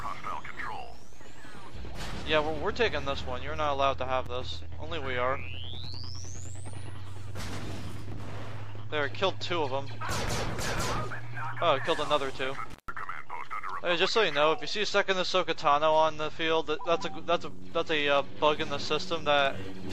Yeah, we're, we're taking this one. You're not allowed to have this. Only we are. There, killed two of them. Oh, killed another two. Hey, just so you know, if you see a second Ahsoka Tano on the field, that's a that's a that's a uh, bug in the system that